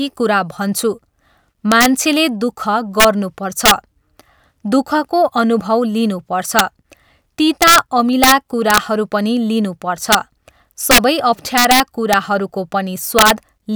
कुरा भन्छु, मान्छेले दुख गर्नुपर्छ, दुखको अनुभव लिनुपर्छ, तिता अमिला कुराहरू पनि लिनुपर्छ, सबै अप्ठ्यारा कुराहरूको पनि स्वाद